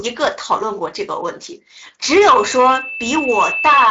一个讨论过这个问题，只有说比我大。